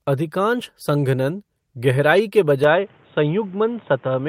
अधिकांश संघनन गहराई के बजाय संयुग्मन सतह में होते